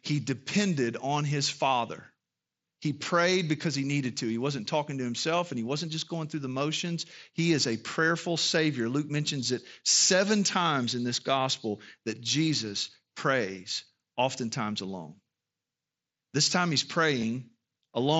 he depended on his Father. He prayed because he needed to. He wasn't talking to himself and he wasn't just going through the motions. He is a prayerful Savior. Luke mentions it seven times in this gospel that Jesus prays, oftentimes alone. This time he's praying